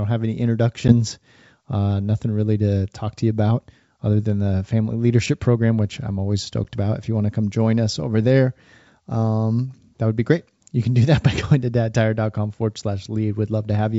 don't have any introductions, uh, nothing really to talk to you about other than the Family Leadership Program, which I'm always stoked about. If you want to come join us over there, um, that would be great. You can do that by going to dadtired.com forward slash lead. Would love to have